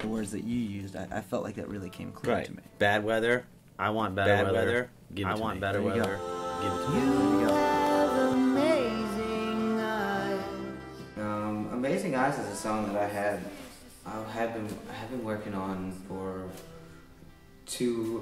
the words that you used. I, I felt like that really came clear right. to me. Bad weather. I want better weather. Give it to me. There you go. You have amazing eyes. Um, amazing eyes is a song that I had. I have been I have been working on for two